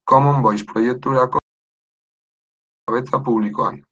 Common Voice proiekturako jabetza publikoan